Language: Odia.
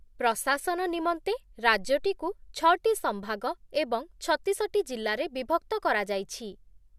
ପ୍ରଶାସନ ନିମନ୍ତେ ରାଜ୍ୟଟିକୁ ଛଅଟି ସଂଭାଗ ଏବଂ ଛତିଶଟି ଜିଲ୍ଲାରେ ବିଭକ୍ତ କରାଯାଇଛି ।